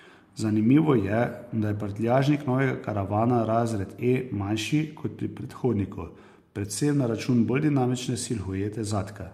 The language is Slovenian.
Zanimivo je, da je prtljažnik novega karavana razred E manjši kot pri predhodniku, predvsem na račun bolj dinamične silhuete zadka.